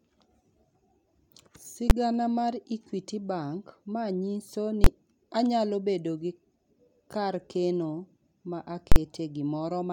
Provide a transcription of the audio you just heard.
Sigana mar equity bank nyiso ni anyalo bedo gi kar keno ma a kete gi moro